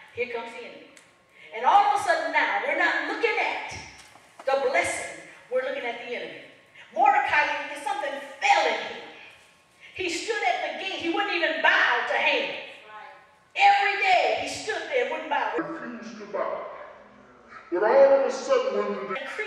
here comes the enemy. And all of a sudden now, we're not looking at the blessing, we're looking at the enemy. Mordecai, something fell in him. He stood at the gate, he wouldn't even bow to Haman. Every day he stood there, wouldn't bow, refused to bow. But all of a sudden, when the